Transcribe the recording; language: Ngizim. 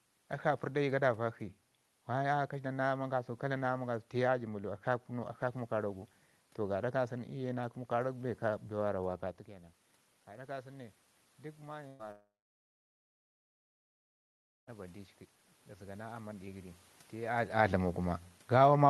akshi a pədai ii gadankshi ma a ka dlam na aman kasau ka dlamna aman kasau tiye a jəmblau a kuno a gadaukshi gadu kasen iyu ye na kəmu karak bee wakatu ke nan gaɗa kasən ne dək mayim mii iyawaci zəgana aman ɗi gəri, ti ye a dlaman kuma gawa